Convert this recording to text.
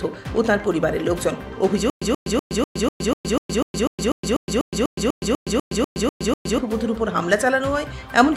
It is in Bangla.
ও তার পরিবারের লোকজন অভিযোগ গৃহবধূর উপর হামলা চালানো হয় এমনকি